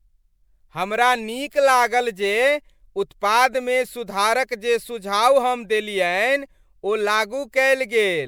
हमरा नीक लागल जे उत्पादमे सुधारक जे सुझाव हम देलियनि ओ लागू कयल गेल